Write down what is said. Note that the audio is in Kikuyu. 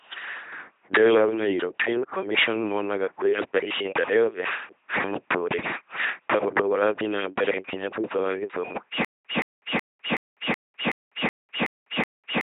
Delors na European Commission monaga kwĩruta ihinda rĩothe rĩa mũtũũrĩre ta ũndũ ũrathiĩ na mbere nginya thutha wa gĩthomo kĩa